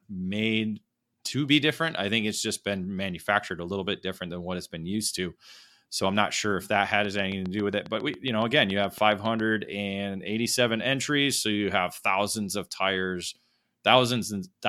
made to be different. I think it's just been manufactured a little bit different than what it's been used to. So I'm not sure if that has anything to do with it. But we, you know, again, you have 587 entries, so you have thousands of tires, thousands and